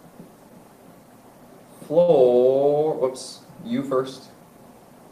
fluor, whoops, you first,